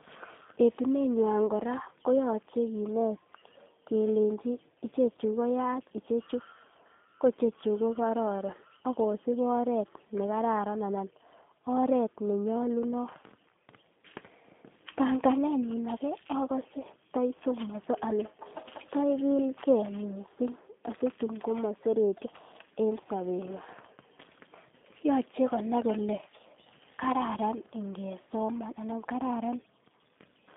yetunenywan kora koyoche kinet kelenchi ichechu koyach icheju ko icheju ko kororon ak kosib oret ne karara ana oret ne nyolunot banganenyun age agose to somonso anan ta igilge mising asitun komoseretyo en sobenywan, yoche konaikole kararan ingesoman anan kararan